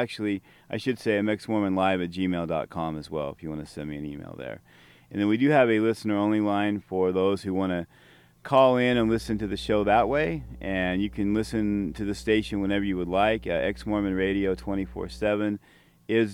actually, I should say I'm Ex Mormon Live at gmail.com as well if you want to send me an email there. And then we do have a listener only line for those who want to call in and listen to the show that way. And you can listen to the station whenever you would like. Uh, Mormon Radio 24 7 is